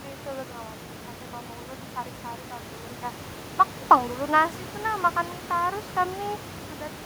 itu ulun lawan mie, sampe mama ulun sarik- sarik lawan ulun. Kaya, makan pang dulu nasi tu nah. Makan mie tarus kam nih! Sudah